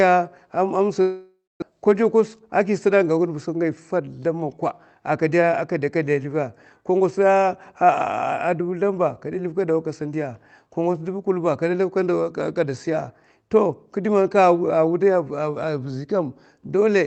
nga agau faè mok zlam ba ka ngots dubu a gau dubu zlam ba kada livka dawa aka sa da ndiya.